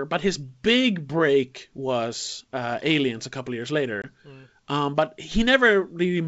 but his big break was uh, Aliens a couple years later. Mm. Um, but he never really